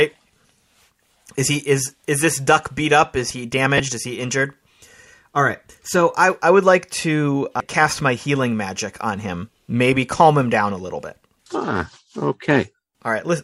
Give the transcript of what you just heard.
Is he is is this duck beat up? Is he damaged? Is he injured? All right. So I, I would like to cast my healing magic on him. Maybe calm him down a little bit. Ah, okay. All right. Li-